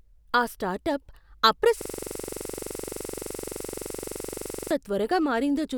ఆ స్టార్టప్ అప్రసిద్ధి త్వరగా మారిందో